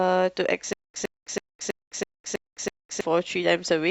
err to exercise for three times a week